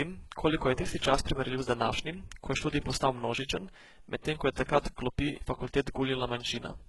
tem, koliko je tisti čas primerljiv z današnjim, ko je študij postal množičen, medtem ko je takrat klopi fakultet gulila manjšina.